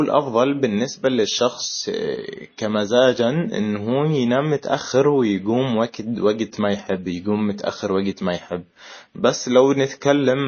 الأفضل بالنسبة للشخص كمزاجاً إن هو ينام متأخر ويقوم وقت-وقت ما يحب يقوم متأخر وقت ما يحب. بس لو نتكلم